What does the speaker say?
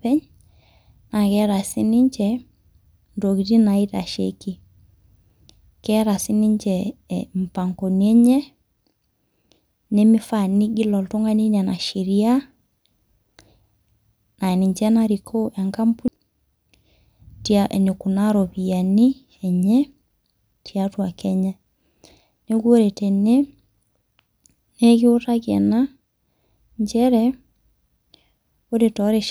na keeta ntokitin naitasheki eeta sininche mpangonini enye nimifaa pigil oltungani nona sheriani aininche narikoo enkampuni enikunaa ropiyani tiatua kenya neaku ore tene nekiutakibena nchere ore torishat